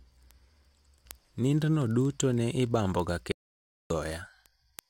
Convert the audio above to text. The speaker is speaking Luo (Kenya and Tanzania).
Nindno duto ne ibamboga igoya.